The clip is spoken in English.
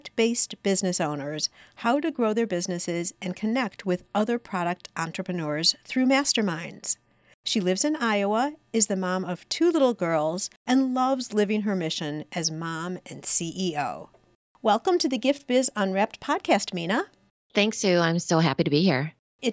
based business owners how to grow their businesses and connect with other product entrepreneurs through masterminds. She lives in Iowa, is the mom of two little girls, and loves living her mission as mom and CEO. Welcome to the Gift Biz Unwrapped podcast, Mina. Thanks, Sue. I'm so happy to be here